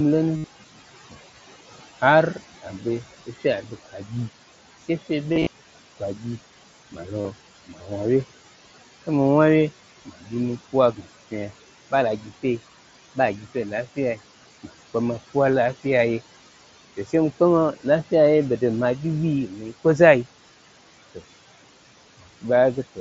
lonu to har kwa ɓe ofye aɓe kwagyi shefye ɓe kwagyi malo ma wnu awye she mi wna wye ma ɓyi mi pwuwa gna vnya ɓalo gyi fye, ɓa gyifye n laifyi yai ma kpe ma pwuwa laifyiyaye to she mi kpe ma laifyi yaye ɓodon ma ɓyiɓyii nmi nyi kwo zayi to machi ɓa nhaige to